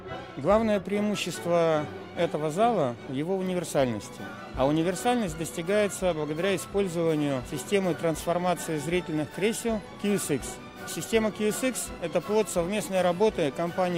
Главное преимущество этого зала – его универсальности. А универсальность достигается благодаря использованию системы трансформации зрительных кресел QSX. Система QSX – это плод совместной работы компании